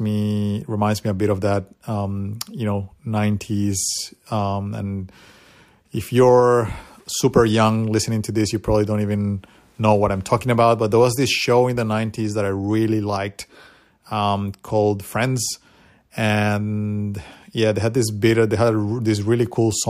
me reminds me a bit of that, um, you know, '90s um, and if you're super young listening to this, you probably don't even know what I'm talking about. But there was this show in the 90s that I really liked um, called Friends. And yeah, they had this bit, they had a, this really cool